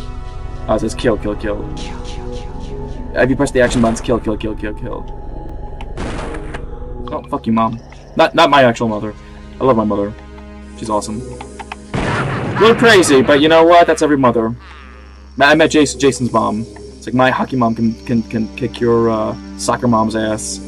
Oh, it says kill, kill, kill. If you press the action buttons, kill, kill, kill, kill, kill. Oh, fuck you, mom. Not, not my actual mother. I love my mother. She's awesome. A little crazy, but you know what? That's every mother. I met Jason, Jason's mom. It's like my hockey mom can can, can kick your uh, soccer mom's ass.